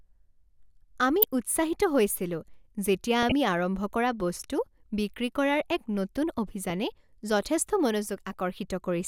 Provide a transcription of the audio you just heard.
আমি উৎসাহিত হৈছিলোঁ যেতিয়া আমি আৰম্ভ কৰা বস্তু বিক্ৰী কৰাৰ এক নতুন অভিযানে যথেষ্ট মনোযোগ আকৰ্ষিত